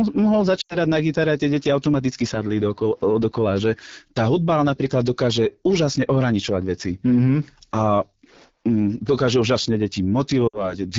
mohol začať hrať na gitare a tie deti automaticky sadli dokola, dokola, že tá hudba napríklad dokáže úžasne ohraničovať veci. Mm-hmm. A dokáže úžasne deti motivovať,